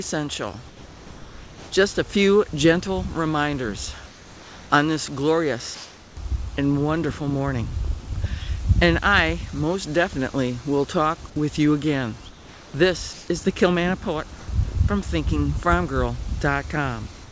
essential. Just a few gentle reminders on this glorious and wonderful morning. And I most definitely will talk with you again. This is the Kilmanagh Poet from ThinkingFromGirl.com.